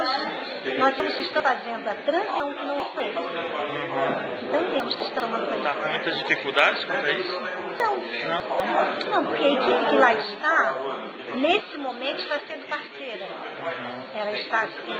hoje, nós estamos fazendo a transição que o houve. Então, estamos tomando Está com muitas dificuldades contra isso? Não. Não? Não, porque a equipe que lá está, nesse momento, está sendo parceira. Ela está assim,